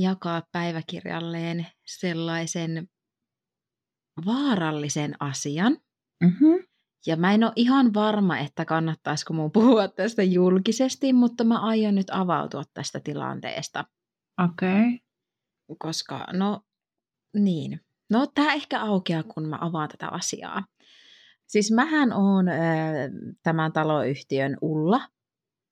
jakaa päiväkirjalleen sellaisen vaarallisen asian. Mm-hmm. Ja mä en ole ihan varma, että kannattaisiko mun puhua tästä julkisesti, mutta mä aion nyt avautua tästä tilanteesta. Okei. Okay. Koska, no niin. No tää ehkä aukeaa, kun mä avaan tätä asiaa. Siis mähän oon öö, tämän taloyhtiön Ulla,